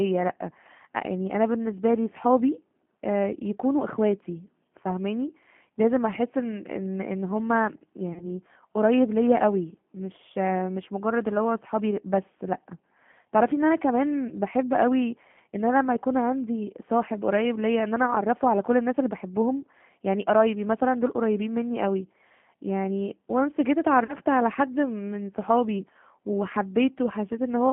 عادية لأ يعني انا بالنسبة لي صحابي آه، يكونوا اخواتي فاهماني لازم احس ان ان ان هما يعني قريب ليا قوي مش آه، مش مجرد اللي هو صحابي بس لأ تعرفي ان انا كمان بحب قوي ان انا لما يكون عندي صاحب قريب ليا ان انا اعرفه على كل الناس اللي بحبهم يعني قرايبي مثلا دول قريبين مني قوي يعني وانس جيت اتعرفت على حد من صحابي وحبيته وحسيت ان هو